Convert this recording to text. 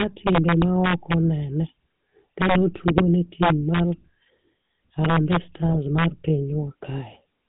ma timbe ma oko onene kano tugo ne tim mar harambee stars mar pinywa kae,